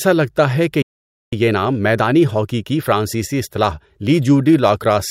ایسا لگتا ہے کہ یہ نام میدانی ہاکی کی فرانسیسی اصطلاح لی جیو ڈی لا کراس